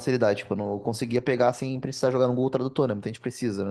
facilidade. Tipo, eu não conseguia pegar sem precisar jogar no Google Tradutor, né? Muita gente precisa,